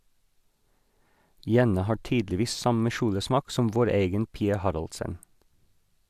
Jenna har tydeligvis samme kjolesmak som vår egen Pia Haraldsen.